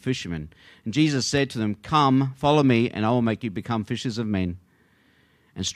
fishermen. And Jesus said to them, Come, follow me, and I will make you become fishers of men. And